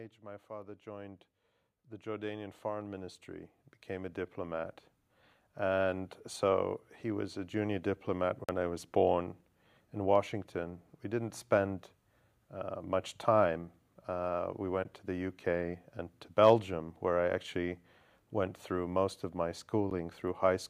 age, my father joined the Jordanian foreign ministry, became a diplomat. And so he was a junior diplomat when I was born in Washington. We didn't spend uh, much time. Uh, we went to the UK and to Belgium, where I actually went through most of my schooling through high